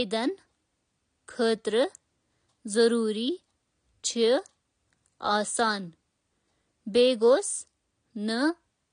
فأئدٕ کہ وجہ